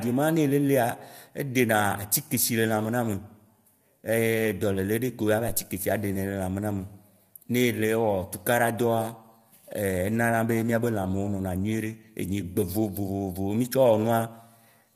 aɖi ma ne ele lea, eɖena atsikeshi le lãme na ame, dɔlele ɖe ke wo yɔna be atikeshia, eɖenɛ le lãme na ame. Ne ele wɔ tukaɖa dɔa, enana be mìabe lãmewo nɔna nyui ɖe, ye nyi gbe vovovowo mìtsɔ wɔ nua,